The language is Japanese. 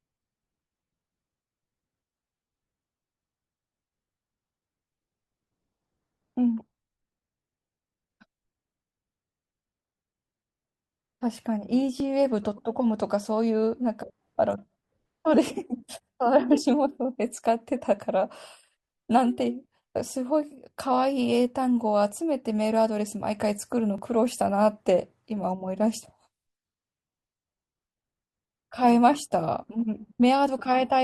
うん。確かに、easyweb.com とかそういう、なんか、あの、そうです。私もそうで使ってたから、なんて、すごい可愛い英単語を集めてメールアドレス毎回作るの苦労したなって今思い出した。変えました。うんメアド変えた